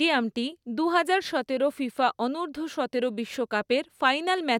স্টেডিয়ামটি দুহাজার সতেরো ফিফা অনূর্ধ্ব সতেরো বিশ্বকাপের ফাইনাল